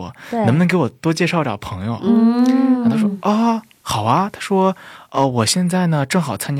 能不能给我多介绍点朋友？嗯，他说啊，好啊，他说，呃，我现在呢正好参